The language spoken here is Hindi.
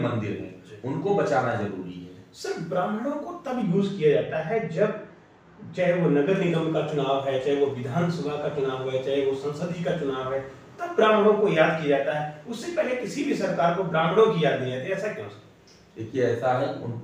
मंदिर है उनको बचाना जरूरी है सर ब्राह्मणों को तब यूज किया जाता है जब चाहे वो नगर निगम का चुनाव है चाहे वो विधानसभा का चुनाव है चाहे वो संसदीय का चुनाव है तब ब्राह्मणों को याद किया जाता है उससे पहले किसी भी सरकार को ब्राह्मणों की याद नहीं आती ऐसा क्यों देखिए ऐसा है उनको